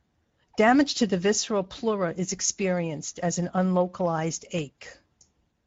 Damage to the visceral pleura is experienced as an un-localized ache.